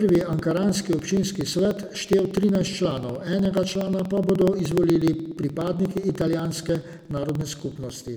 prvi ankaranski občinski svet štel trinajst članov, enega člana pa bodo izvolili pripadniki italijanske narodne skupnosti.